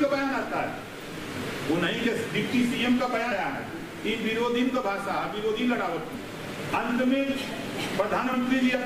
का बयान आता है वो नहीं डिप्टी सीएम का बयान आया है ये विरोधी का भाषा विरोधी लड़ावट अंत में प्रधानमंत्री जी